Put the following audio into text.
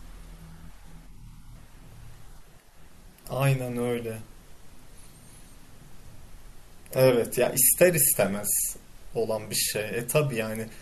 aynen öyle. Evet ya ister istemez olan bir şey. E tabii yani